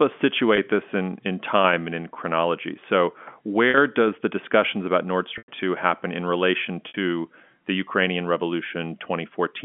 us situate this in, in time and in chronology. So, where does the discussions about Nord Stream 2 happen in relation to the Ukrainian Revolution 2014